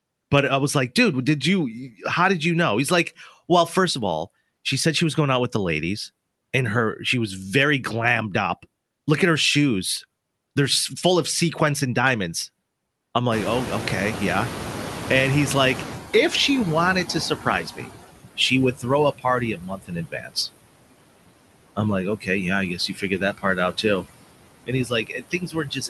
But I was like, dude, did you, how did you know? He's like, well, first of all, she said she was going out with the ladies, and her she was very glammed up. Look at her shoes; they're full of sequins and diamonds. I'm like, oh, okay, yeah. And he's like, if she wanted to surprise me, she would throw a party a month in advance. I'm like, okay, yeah, I guess you figured that part out too. And he's like, eh, things weren't just adding